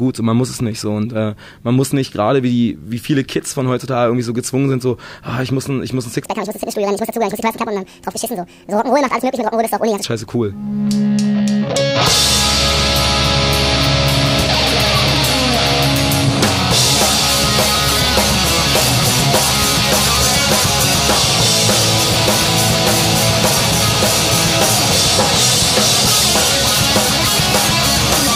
gut, und man muss es nicht so und äh, man muss nicht gerade wie wie viele Kids von heutzutage irgendwie so gezwungen sind, so, ah, ich muss ein, ich muss ein Sixpack haben, ich muss ins Fitnessstudio rennen, ich muss dazugehören, ich muss die teuersten Klappen haben, drauf geschissen so. So Rock'n'Roll macht alles möglich, mit Rock'n'Roll bist du auch ohne die ganze Scheiße cool.